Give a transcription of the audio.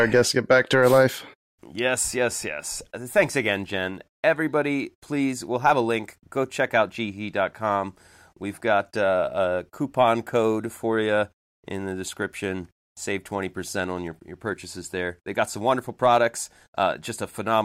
our guests get back to our life. Yes, yes, yes. Thanks again, Jen. Everybody, please, we'll have a link. Go check out jihi.com. We've got uh, a coupon code for you in the description. Save 20% on your, your purchases there. They got some wonderful products, uh, just a phenomenal